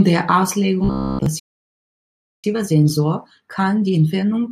der Auslegung als passiver Sensor kann die Entfernung